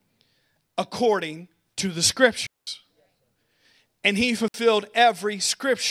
according to the scriptures. And he fulfilled every scripture